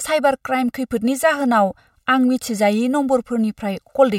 cyber crime खैफोदनि जाहोनाव आं मिथिजायै नम्बरफोरनिफ्राय क'ल